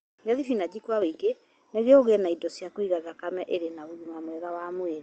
Rĩa thibinaji kwa ũingĩ nĩguo ũgĩe na indo cia kũiga thakame ĩrĩ na ũgima mwega wa mwĩrĩ.